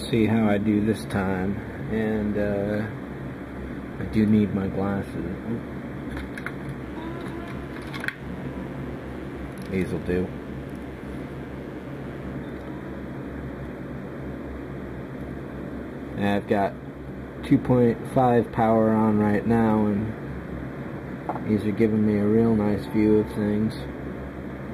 see how I do this time. And uh, I do need my glasses. These will do. And I've got 2.5 power on right now and these are giving me a real nice view of things.